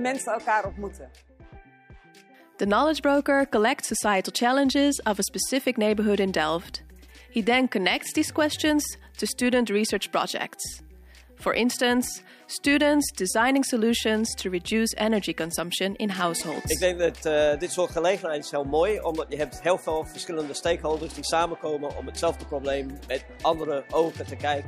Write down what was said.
mensen elkaar ontmoeten. The knowledge broker collects societal challenges of a specific neighborhood in Delft. He then connects these questions to student research projects. For instance, students designing solutions to reduce energy consumption in households. Ik denk dat uh, dit soort gelegenheden is heel mooi, omdat je hebt heel veel verschillende stakeholders die samenkomen om hetzelfde probleem met andere ogen te kijken,